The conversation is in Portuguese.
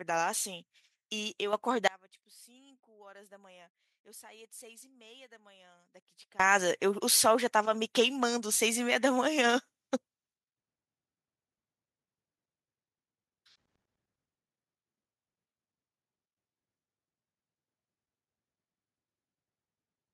pedalar assim. E eu acordava casa. Eu, o sol já tava me queimando, seis e meia da manhã.